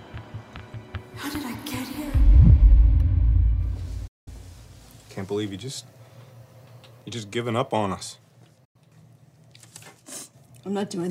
How did I get here? Can't believe you just... You just given up on us. I'm not doing